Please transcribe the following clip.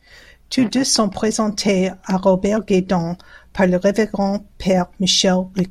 Tous deux sont présentés à Robert Guédon par le révérend père Michel